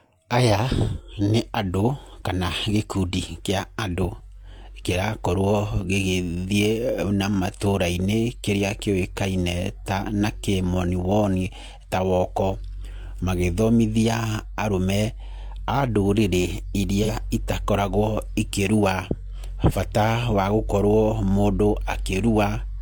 Aya nĩ andũ kana gĩkundi kĩa andũ, kĩrakorwo gĩgĩthiĩ na matũũra-inĩ kĩrĩa kĩũkaine ta na kĩmonimoni ta woko. Magĩthomithia arũme, a ndũrĩrĩ irĩa itakoragwo ikĩrua, bata wa gũkorwo mũndũ akĩrua.